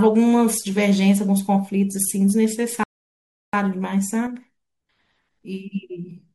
algumas divergências, alguns conflitos, assim, desnecessários demais, sabe? E